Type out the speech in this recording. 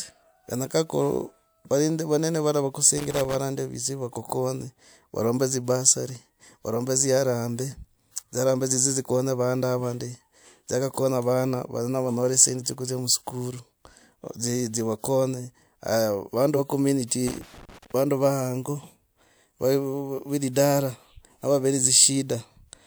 kenyakaa ku vainda vanene varava kusingira varande vidze vakukonye, varombe dzi bursary varombe dzi haramb dzi haramb dzizo haramb dzizo dzikonye vana avo ndi dziakakonya vana, vave nivanyoli dzsendi dzya kudzia muskuru dzivakonye, aah vandu va community vandu va hango ve lidala vava ne dzi shida